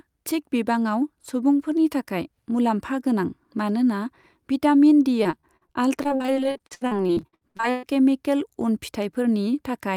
थिक बिबाङाव सुबुंफोरनि थाखाय मुलाम्फा गोनां, मानोना भिटामिन डीआ आल्त्राभाय'लेत सोरांनि बाय'केमिकल उनफिथायफोरनि थाखाय